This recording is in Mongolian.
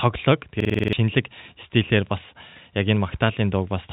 цоглог тэгээ шинэлэг стилээр бас яг энэ Магдалины дууг бас та